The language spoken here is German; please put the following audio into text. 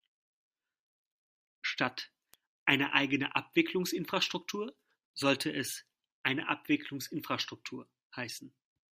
Statt "eine eigene Abwicklungsinfrastruktur” sollte es "eine Abwicklungsinfrastruktur" heißen.